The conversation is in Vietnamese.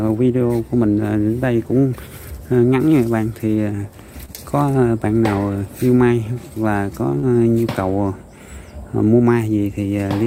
video của mình ờ, đến đây cũng Ờ, ngắn nha các bạn thì ờ, có bạn nào ờ, yêu mai và có nhu cầu mua mai gì thì liên